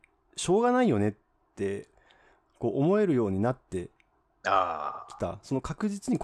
しょうがないよねって、こう思えるようになって来たその確実にこ